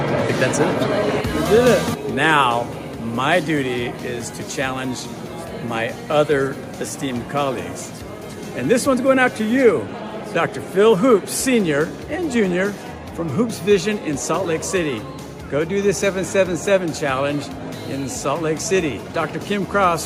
think that's it. We did it. Now, my duty is to challenge my other esteemed colleagues. And this one's going out to you, Dr. Phil Hoopes, Sr. and Jr. from Hoopes Vision in Salt Lake City. Go do the 777 challenge in Salt Lake City. Dr. Kim Cross,